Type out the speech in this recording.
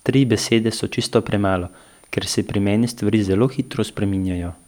Tri besede so čisto premalo, ker se pri meni stvari zelo hitro spreminjajo.